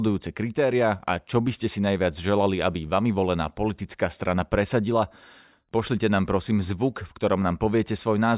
rozhodujúce kritéria a čo by ste si najviac želali, aby vami volená politická strana presadila? Pošlite nám prosím zvuk, v ktorom nám poviete svoj názor,